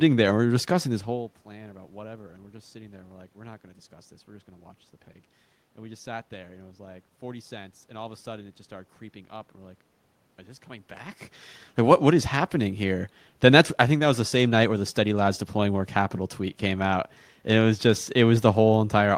sitting there. And we were discussing this whole plan about whatever, and we're just sitting there. And we're like, we're not going to discuss this. We're just going to watch the pig, and we just sat there. And it was like forty cents, and all of a sudden it just started creeping up, and we're like, is this coming back? Like, what what is happening here? Then that's I think that was the same night where the Steady Lads deploying more capital tweet came out, and it was just it was the whole entire